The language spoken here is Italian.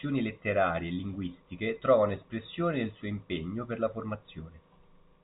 letterarie e linguistiche trovano espressione nel suo impegno per la formazione.